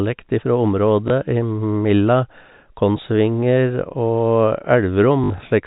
dialekt ifra området imellom Kongsvinger og Elverum, slik